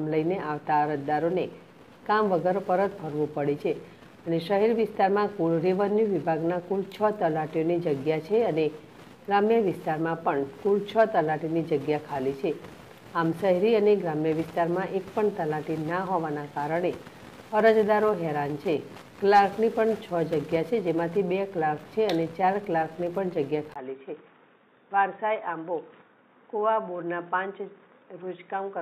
લઈને આવતા અરજદારોને કામ વગર પરત ફરવું પડે છે અને શહેર વિસ્તારમાં કુલ રેવન્યુ વિભાગના કુલ છ તલાટીઓની જગ્યા છે અને ગ્રામ્ય વિસ્તારમાં પણ કુલ છ તલાટીની જગ્યા ખાલી છે આમ શહેરી અને ગ્રામ્ય વિસ્તારમાં એક પણ તલાટી ના હોવાના કારણે અરજદારો હેરાન છે ક્લાર્કની પણ છ જગ્યા છે જેમાંથી બે ક્લાર્ક છે અને ચાર ક્લાર્કની પણ જગ્યા ખાલી છે વારસાઈ આંબો કુવા બોરના પાંચ રોજકામ